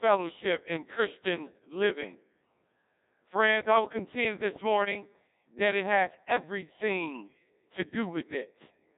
fellowship and Christian living? Friends, I will contend this morning that it has everything to do with it.